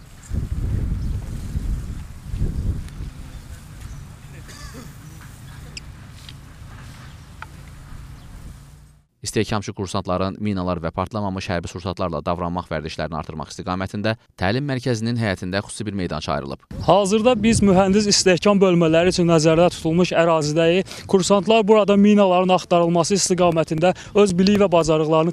istehkamçı kursantların minalar və partlamamış hərbi sursatlarla davranmaq vərdişlərini artırmaq istiqamətində təlim mərkəzinin həyətində xüsusi bir meydança ayrılıb. Hazırda biz mühəndis istehkam bölmələri üçün nəzərdə tutulmuş ərazidəyik. Kursantlar burada minaların axtarılması istiqamətində öz bilik və bacarıqlarını